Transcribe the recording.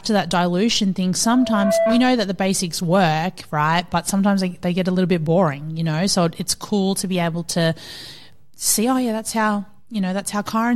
to that dilution thing, sometimes we know that the basics work, right? But sometimes they, they get a little bit boring, you know? So it's cool to be able to see, oh, yeah, that's how, you know, that's how Karen's